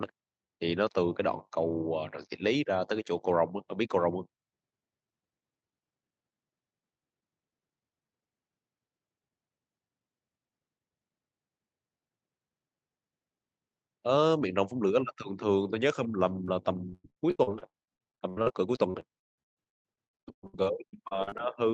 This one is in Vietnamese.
á thì nó từ cái đoạn cầu ờ, Trần Thị Lý ra tới cái chỗ cầu Rồng á Ông biết cầu Rồng không ở miền Đông phun Lửa là thường thường tôi nhớ không lầm là tầm cuối tuần á tầm đó cỡ cuối tuần á. cuối tuần cỡ nhưng mà nó hơi